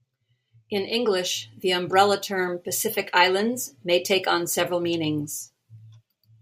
In English, the umbrella term "Pacific Islands" may take on several meanings.